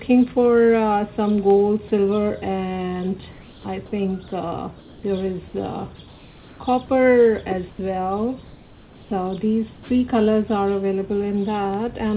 looking for uh, some gold silver and I think uh, there is uh, copper as well so these three colors are available in that and